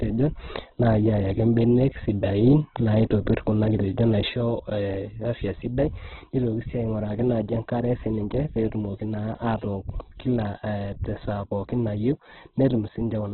kitejon naai ayaki imbenek sidain naitopir kuna kitejon aisho afya sidai . Nitoki si ainguraki enkare pee etumoki naa atook kila te saa pookin nayieu , netum sininche kuna